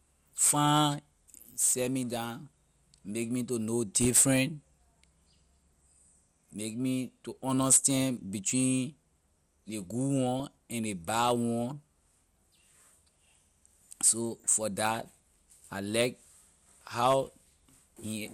fine sit me down make me to know different make me to understand between ley good one and ley bad one so for that I like how he